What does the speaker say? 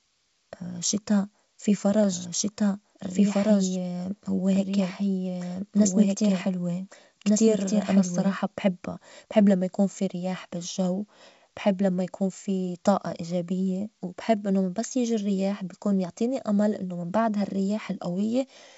شتا، في فرج، الرّيح هيّ هوّ هيكي نسمة كتير حلوة كتير، أنا الصّراحة بحبّا بحب لمّا يكون في رياح بالجّو، بحب لمّا يكون في طاقة إيجابيّة وبحب إنّو بس يجي الرياح بيكون يعطيني أمل إنّو من بعدا هالرياح القويّة